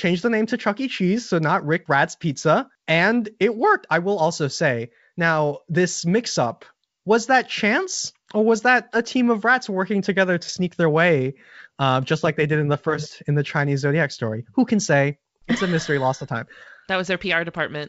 changed the name to Chuck E. Cheese, so not Rick Rat's Pizza, and it worked, I will also say. Now, this mix up, was that chance? Or was that a team of rats working together to sneak their way, uh, just like they did in the first in the Chinese Zodiac story? Who can say? It's a mystery lost to time. That was their PR department.